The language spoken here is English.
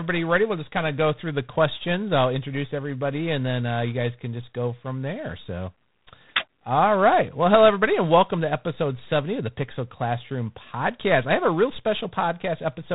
everybody ready? We'll just kind of go through the questions. I'll introduce everybody and then uh, you guys can just go from there. So. All right. Well, hello, everybody, and welcome to episode 70 of the Pixel Classroom podcast. I have a real special podcast episode,